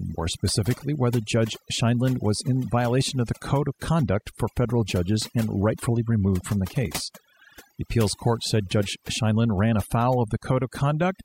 and more specifically, whether Judge Scheindlin was in violation of the Code of Conduct for federal judges and rightfully removed from the case. The appeals court said Judge Scheindlin ran afoul of the code of conduct